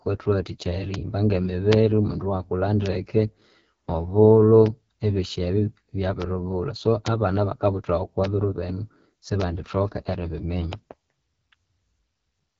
byebikathuwathikaya erihimba ngemibiri omundu iwakulha ndeke, obulhu ebyosi ebyu byabiribulha so abana abakabuthawa okwabiru binu sibendithoka eribiminya